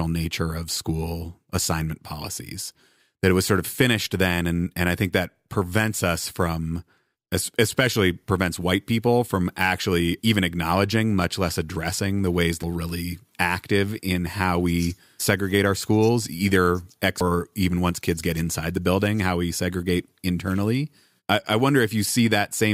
nature of school assignment policies. That it was sort of finished then, and and I think that prevents us from, especially prevents white people from actually even acknowledging, much less addressing the ways really active in how we segregate our schools, either externally or even once kids get inside the building, how we segregate internally. I, I wonder if you see that same